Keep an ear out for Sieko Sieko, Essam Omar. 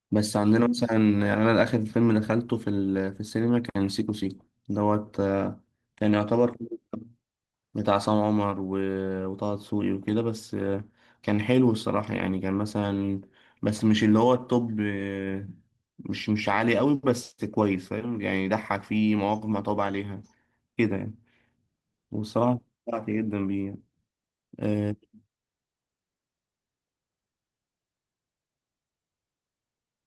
بس عندنا مثلا يعني أنا آخر فيلم دخلته في ال- في السينما كان سيكو سيكو دوت آه، كان يعتبر بتاع عصام عمر و... وطه دسوقي وكده بس آه، كان حلو الصراحة يعني كان مثلا بس مش اللي هو التوب آه، مش مش عالي قوي بس كويس فاهم يعني يضحك فيه مواقف متعوب عليها كده يعني والصراحة استمتعت جدا بيه يعني. آه،